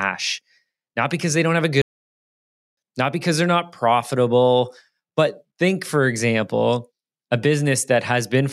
cash, not because they don't have a good not because they're not profitable. But think, for example, a business that has been